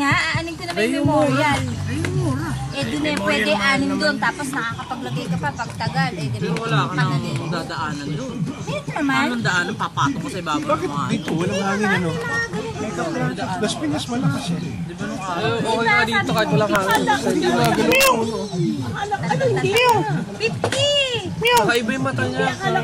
nga, aanin ko na may memorial. Eh, doon eh, pwede anin doon. Tapos nakakapaglagay ka pa pagtagal. Eh, di Pero ba? wala ka nang dadaanan doon. Dito naman. Anong daanan? Papatok ko sa ibabaw ng Bakit mga ano. dito? Walang hangin ano? Las Piñas malakas eh. Di ba nung araw? Oo, dito kahit walang hangin. Ano yung Ano yung Ano yung ano? Kakaiba yung mata niya. Akala